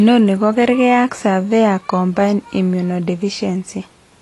Inoni ko kerge ag severe combined immunodeficiency .